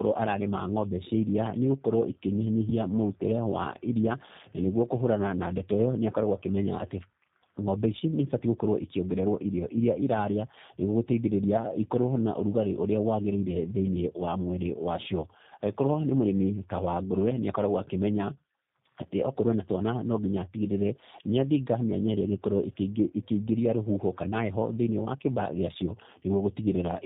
ararĩma ng'ombe cia iriia, nĩ igũkorwo ikĩnyihanyihia mũrutĩre wa iriia, na nĩguo kũhũrana na ndeto ĩyo nĩ akoragwo akĩmenya atĩ ng'ombe ici nĩ ibatiĩ gũkorwo ikĩongererwo irio irĩa irarĩa, nĩguo gũteithĩríĩia ikorwo na ũrugarĩ ũrĩa wagĩrĩire thĩiniĩ wa mwĩrĩ wa cio. Angĩkorwo nĩ mũrĩmi ta wa ngũrũwe, nĩ akoragwo akĩmenya, atĩ okorwo ena twana no nginya atigĩrĩre, nĩ athinga mĩanya ĩrĩa ĩngĩkorwo ĩkĩingĩria rũhuho kana heho thĩiniĩ wa kĩmbaa gĩa cio, nĩguo gũtigĩrĩra